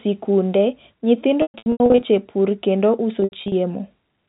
sikunde ,nyithindo timo weche pur kendo uso chiemo.